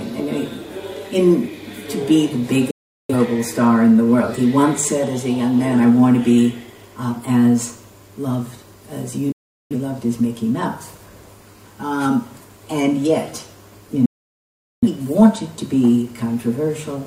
I mean, in to be the biggest global star in the world. He once said as a young man, I want to be uh, as loved, as universally loved as Mickey Mouse. Um, and yet, you he wanted to be controversial.